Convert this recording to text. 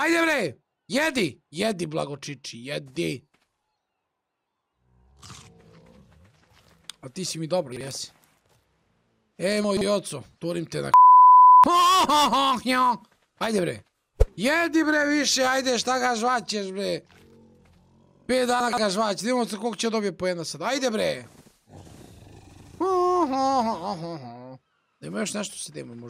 Ajde bre! Jedi! Jedi, blagočiči, jedi! A ti si mi dobro, jesi. E, moj oco, turim te na Ajde bre. Jedi bre više, ajde, šta ga žvaćeš bre. Pet dana ga žvać, idemo se koliko će dobije po jedna sad. Ajde bre. Da ima još nešto se možda